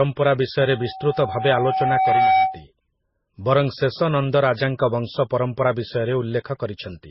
ବିଷୟରେ ବିସ୍ତୃତ ଭାବେ ଆଲୋଚନା କରିନାହାନ୍ତି, ବରଂ ଶେଷ ନନ୍ଦ ରାଜାଙ୍କ ବଂଶପରମ୍ପରା ବିଷୟରେ ଉଲ୍ଲେଖ କରିଛନ୍ତି ।